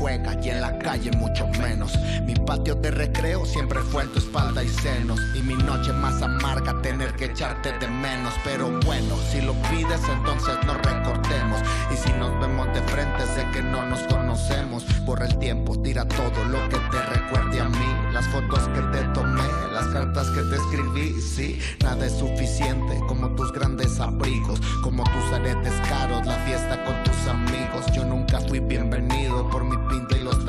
juega y en la calle mucho menos. Mi patio de recreo siempre fue tu espalda y senos. Y mi noche más amarga tener que echarte de menos. Pero bueno, si lo pides entonces es suficiente, como tus grandes abrigos, como tus aretes caros, la fiesta con tus amigos. Yo nunca fui bienvenido por mi pinta y los